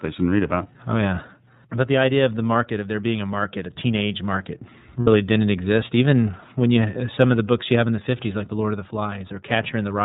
they shouldn't read about. Oh yeah, but the idea of the market, of there being a market, a teenage market, really didn't exist. Even when you some of the books you have in the fifties, like The Lord of the Flies or Catcher in the Rye,